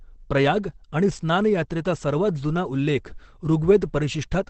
प्रयाग आणि स्नान यात्रेचा सर्वात जुना उल्लेख ऋग्वेद परिशिष्ठात